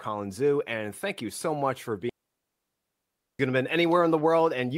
Colin Zhu, and thank you so much for being can have been anywhere in the world, and